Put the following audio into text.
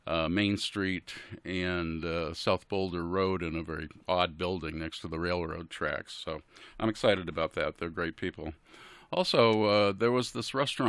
uh, Main Street and uh, South Boulder Road in a very odd building next to the railroad tracks. So I'm excited about that. They're great people. Also, uh, there was this restaurant